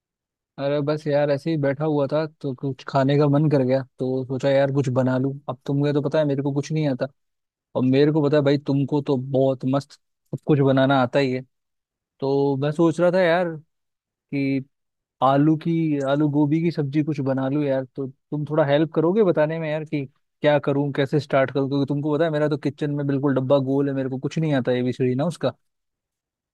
अरे बस यार ऐसे ही बैठा हुआ था तो कुछ खाने का मन कर गया तो सोचा यार कुछ बना लूं अब तुमको तो पता है मेरे को कुछ नहीं आता और मेरे को पता है भाई तुमको तो बहुत मस्त सब कुछ बनाना आता ही है तो मैं सोच रहा था यार कि आलू की आलू गोभी की सब्जी कुछ बना लूं यार तो तुम थोड़ा हेल्प करोगे बताने में यार कि क्या करूं कैसे स्टार्ट करूं क्योंकि तुमको पता है मेरा तो किचन में बिल्कुल डब्बा गोल है मेरे को कुछ नहीं आता ये भी सही ना उसका